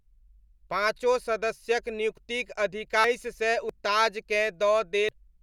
पाँचो सदस्यक नियुक्तिक अधिकार उन्नैस सय ताजकेँ दऽ देल